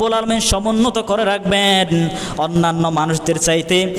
রব্বুল আলমিন সমুন্নত করে রাখবেন করেন অন্যান্য মানুষদের চাইতে